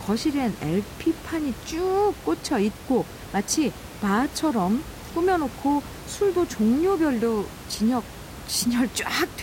거실엔 LP판이 쭉 꽂혀 있고 마치 바처럼 꾸며놓고 술도 종류별로 진역 진열 쫙